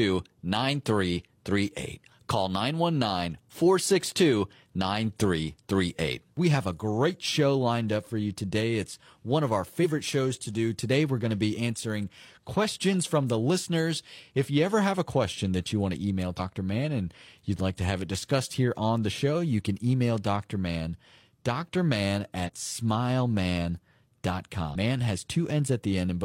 9338. Call 919 462 9338. We have a great show lined up for you today. It's one of our favorite shows to do. Today, we're going to be answering questions from the listeners. If you ever have a question that you want to email Dr. Mann and you'd like to have it discussed here on the show, you can email Dr. Mann, Dr. Mann at smilemann.com smilemann.com. Man has two N's at the end in